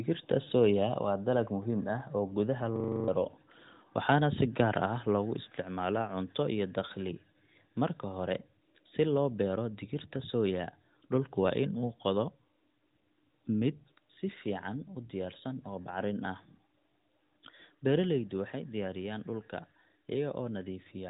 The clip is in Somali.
Digirta soya waa dalag muhiim ah oo gudaha beero, waxaana si gaar ah loogu isticmaalaa cunto iyo dakhli. Marka hore, si loo beero digirta soya, dhulku waa in uu noqdo mid si fiican u diyaarsan oo bacrin ah. Beeraleydu waxay diyaariyaan dhulka, iyaga oo nadiifiya,